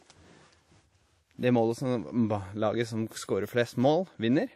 Det målet somem mbah laget som skårer flest mål, vinner.